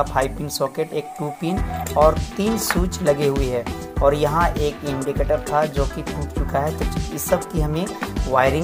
five pin socket एक 2 pin और तीन स्विच लगे हुए हैं और यहाँ एक इंडिकेटर था जो कि टूट चुका है तो इस सब की हमें वायरिंग